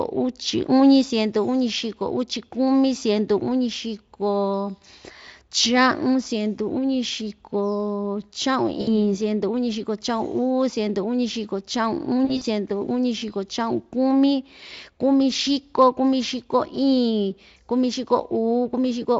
uchi uñi, siendu uñixiko uchi kumi, siendu uñixiko cha'un, siendu uñixiko cha'un iin, siendu uñixiko cha'un uu, siendu uñixiko cha'un uñi, siendu uñixiko cha'un kumi, kumixiko, kumixiko iin, kumixiko uu, kumixiko